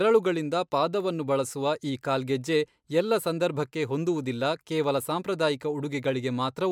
ಬೆರಳುಗಳಿಂದ ಪಾದವನ್ನು ಬಳಸುವ ಈ ಕಾಲ್ಗೆಜ್ಜೆ ಎಲ್ಲ ಸಂದರ್ಭಕ್ಕೆ ಹೊಂದುವುದಿಲ್ಲ ಕೇವಲ ಸಾಂಪ್ರಾದಾಯಿಕ ಉಡುಗೆಗಳಿಗೆ ಮಾತ್ರ